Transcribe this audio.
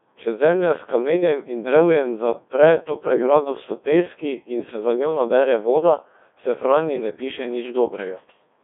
Če zemlja s kamenjem in drevjem zapre to pregrado v soteski in se za njo nabere voda, se Franji ne piše nič dobrega.